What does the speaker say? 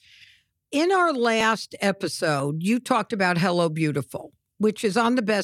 in our last episode, you talked about Hello Beautiful, which is on the